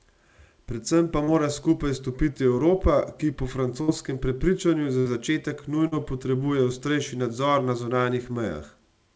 Predvsem pa mora skupaj stopiti Evropa, ki po francoskem prepričanju za začetek nujno potrebuje ostrejši nadzor na zunanjih mejah.